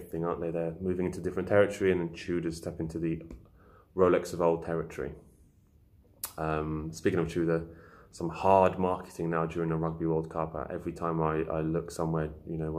thing, aren't they? They're moving into different territory, and then Tudor step into the Rolex of old territory. Um, speaking of Tudor some hard marketing now during the Rugby World Cup. Uh, every time I, I look somewhere, you know, when